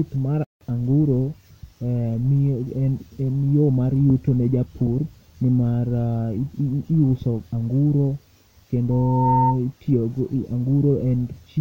pith mar anguro en yoo mar yuto ne japur mar uso anguro kendo en